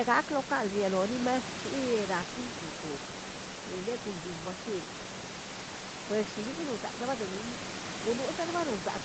egaꞌak local lielo limaꞌst chiꞌdaꞌkri konkob, ende kon yin wajir wrchidan, pues ninoꞌzakraꞌbada domingw onosalbaronzaꞌkba